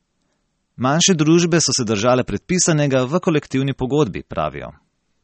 Manjše družbe so se držale predpisanega v kolektivni pogodbi, pravijo.